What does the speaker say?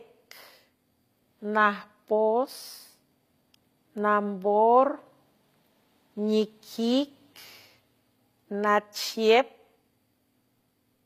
najpoz nambor niquic nachiep.